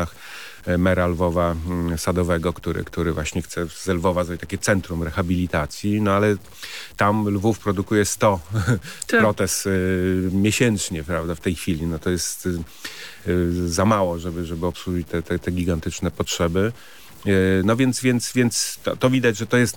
y, mera Lwowa y, Sadowego, który, który właśnie chce z Lwowa zrobić takie centrum rehabilitacji, no ale tam Lwów produkuje 100 tak. protez miesięcznie, prawda, w tej chwili. No to jest za mało, żeby, żeby obsłużyć te, te, te gigantyczne potrzeby. E, no więc, więc, więc to, to, widać, że to jest